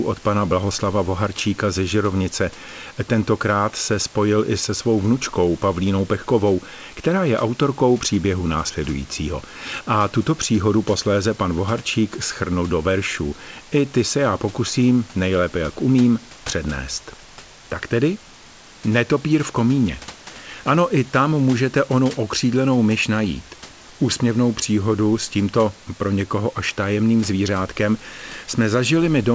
od pana Blahoslava Voharčíka ze Žirovnice. Tentokrát se spojil i se svou vnučkou Pavlínou Pechkovou, která je autorkou příběhu následujícího. A tuto příhodu posléze pan Voharčík schrnul do veršů. I ty se já pokusím, nejlépe jak umím, přednést. Tak tedy Netopír v komíně. Ano, i tam můžete onu okřídlenou myš najít. Úsměvnou příhodu s tímto pro někoho až tajemným zvířátkem jsme zažili mi